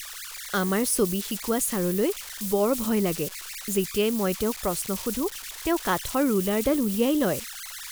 আমাৰ ছবি শিকোৱা ছাৰলৈ বৰ ভয় লাগে। যেতিয়াই মই তেওঁক প্ৰশ্ন সোধোঁ, তেওঁ কাঠৰ ৰুলাৰডাল উলিয়াই লয়।